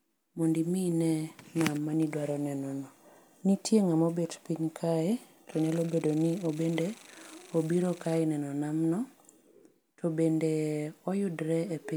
mondo imi ine nam mane idwaro neno no. Nitie ng'ama obet piny kae to nyalo bedo ni en bende obiro kae neno namno. To bende oyudore e